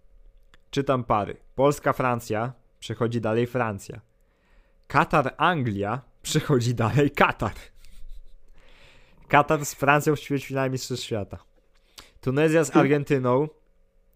Czytam pary. Polska-Francja przechodzi dalej Francja. Katar-Anglia przechodzi dalej Katar. Katar z Francją w ćwierćfinale Mistrzostw Świata. Tunezja z Argentyną.